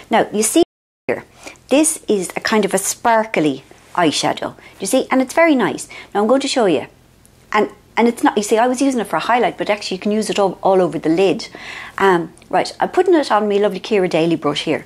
now you see here this is a kind of a sparkly eyeshadow you see and it's very nice now i'm going to show you and and it's not, you see, I was using it for a highlight, but actually you can use it all, all over the lid. Um, right, I'm putting it on my lovely Kira Daily brush here.